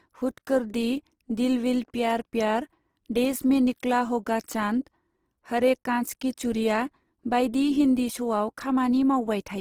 hood कर दी, दिल विल प्यार प्यार, देश में निकला होगा चांद, हरे कांच की चूड़ियां बायदि हिन्दी श'आव खामानि मावबाय